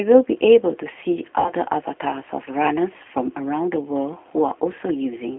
will be able to see other avatars of runners from around the world who are also using